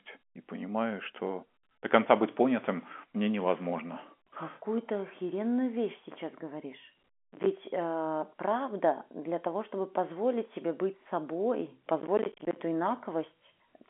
и понимаю, что до конца быть понятым мне невозможно. Какую-то охеренную вещь сейчас говоришь. Ведь э, правда, для того, чтобы позволить себе быть собой, позволить себе эту инаковость,